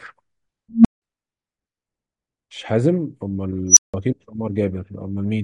مش حازم امال هو اكيد عمر جابر امال مين